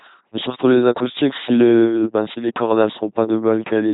Mais surtout les acoustiques, si le, ben, si les cordes elles sont pas de bonne qualité,